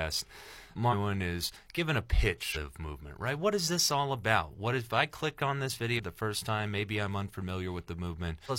guest, doing is giving a pitch Live movement, right? What is this all about? What if I click on this video the first time? Maybe I'm unfamiliar with the movement. us